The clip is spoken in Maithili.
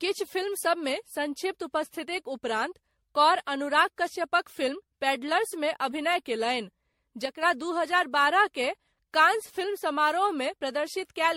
किछु फिल्म सबमे सङ्क्षिप्त उपस्थितिक उपरान्त, कौर, अनुराग कश्यपक फिल्म पेडलर्समे अभिनय कयलनि, जकरा दू हजार बारह केर, कांस फिल्म समारोहमे प्रदर्शित कयल